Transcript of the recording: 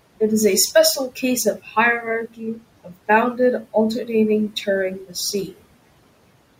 It is a special case of hierarchy of bounded alternating Turing machine.